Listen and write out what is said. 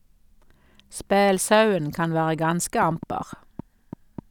Spælsauen kan være ganske amper.